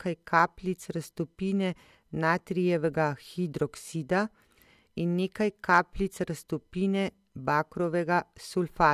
kapljic raztopine natrijevega hidroksida in nekaj kapljic raztopine bakrovega sulfata.